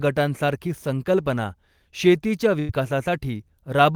अल्पबचतगटांसारखी संकल्पना शेतीच्या विकासासाठी